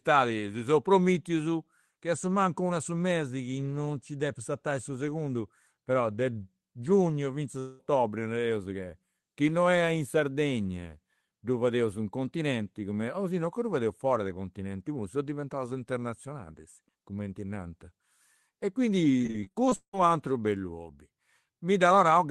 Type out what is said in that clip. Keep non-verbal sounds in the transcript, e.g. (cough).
s'istadi si seus promitius chi asumancus unu a su mesi chi non nci depit sartai su segundu, però de (hesitation) giugnu finzas otobre, nareus chi non est in Sardegna, ddu fadeus in continenti cumenti, o sinuncas ddu fadeus fora de continenti puru, seus diventaus internazionalis, cumenti nant. E quindi cussu est u' ateru bellu hobbi, mi dda donau